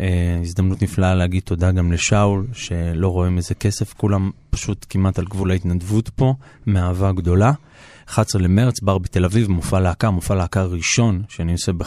אה, הזדמנות נפלאה להגיד תודה גם לשאול, שלא רואים איזה כסף, כולם פשוט כמעט על גבול ההתנדבות פה, מאהבה גדולה. 11 למרץ, בר בתל אביב, מופע להקה, מופע להקה ראשון שאני עושה